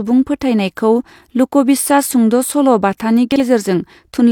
सुबुं फोथाइनइखौ लोकबिसास सल बाथानि गेजेरजों